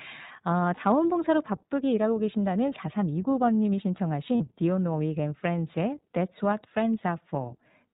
아, 자원봉사로 바쁘게 일하고 계신다는 4329번님이 신청하신 디온 노윅 앤 프렌즈의 That's What Friends Are For